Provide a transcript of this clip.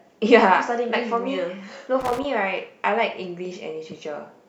ya like for me no for me right I like English and Literature